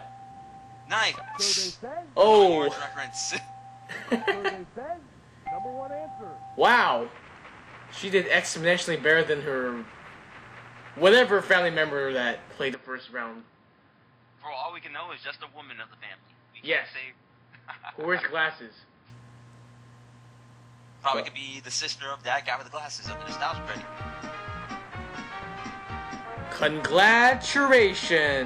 Knife. Oh. Reference. Wow. She did exponentially better than her whatever family member that played the first round. For all we can know is just a woman of the family. We yes. Say... Who wears glasses? Probably could be the sister of that guy with the glasses up in his house ready. Congratulations!